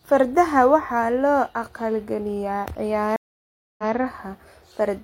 Fardaha waxa loo aqal-geliyaa ciyaaraha fardaha.